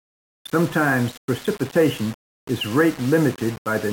Sometimes precipitation is rate-limited by the